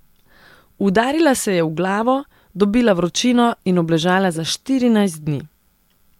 Udarila se je v glavo, dobila vročino in obležala za štirinajst dni.